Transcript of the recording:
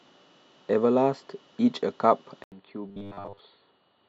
Everlast Each a cup and Q B House